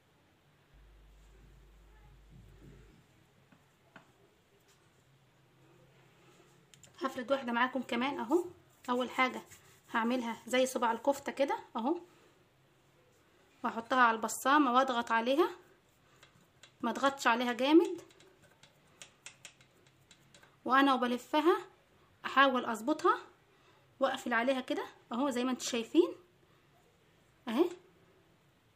هفرد واحده معاكم كمان اهو اول حاجه هعملها زي صباع الكفته كده اهو واحطها على البصامة واضغط عليها ما اضغطش عليها جامد وانا وبلفها احاول اظبطها واقفل عليها كده اهو زي ما انتم شايفين اهي